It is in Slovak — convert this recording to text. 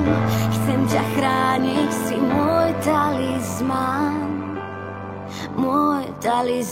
talizman Môj